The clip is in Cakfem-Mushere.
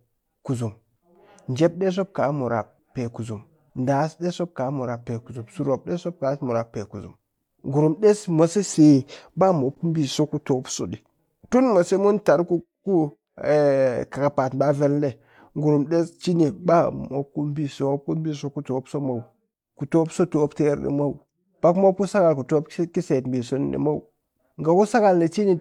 kusum njep ɗes ka murap pe kusum ɗaas ɗes mop ka murap pe kusum sirop ɗes ka murap pe kusum ngurum mop ɗes mwasese bamop ku ɓiso kutɨ mop so ɗi, tun mwase ku mun tar ku kakapa'at ba vel ɗe ngurum ɗes cini ba mop ku ɓiso mop ku ɓiso ku tɨ mop so muw ku tɨ mop so tɨ mop ter muw pak mop ba mop ku sakal kutɨ mop ki set so ni ɗi muw, nga ku sakal ni cini